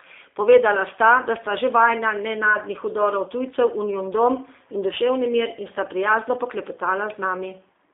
Povedala sta, da sta že vajena nenadnih vdorov tujcev v njun dom in duševni mir in sta prijazno poklepetala z nami.